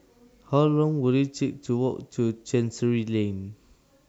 How Long Will IT Take to Walk to Chancery Lane